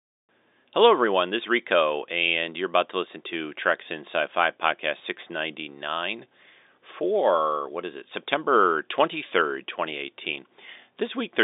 Hello, everyone. This is Rico, and you're about to listen to Treks in Sci-Fi Podcast 699 for, what is it, September 23rd, 2018. This week, there's